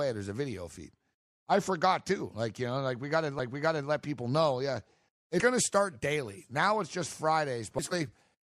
way, there's a video feed." I forgot too. Like, you know, like we got to let people know. Yeah. It's going to start daily. Now it's just Fridays, but basically